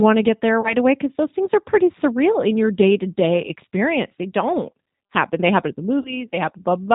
want to get there right away because those things are pretty surreal in your day to day experience. They don't happen. They happen at the movies, they happen, blah, blah,